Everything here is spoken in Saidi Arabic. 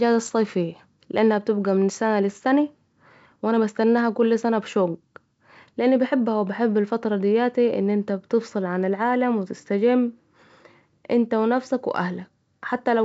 الصيفيه لانها بتبقي من السنه للسنه, وانا بستناها كل سنه بشوق, لاني بحبها وبحب الفتره دياتي ان انت بتفصل عن العالم وتستجم انت ونفسك و اهلك, حتي لو